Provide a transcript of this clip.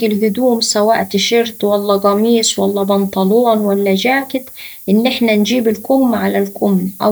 الهدوم سواء تيشيرت ولا قميص ولا بنطلون ولا جاكيت، إن إحنا بنجيب الكم على الكم أو